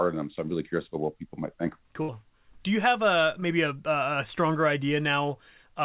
on them. So I'm really curious about what people might think. Cool. Do you have a maybe a, a stronger idea now